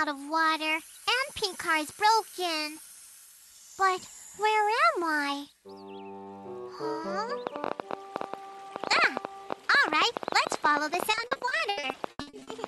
out of water, and Pink Car is broken. But where am I? Huh? Ah, all right, let's follow the sound of